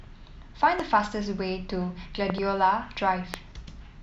find the fastest way to Gladiola Drive